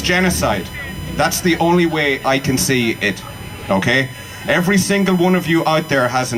genocide. That's the only way I can see it, okay? Every single one of you out there has an